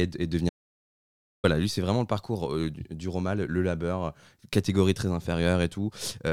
devenir voilà, lui c'est vraiment le parcours euh, du, romal, le labeur, catégorie très inférieure et tout.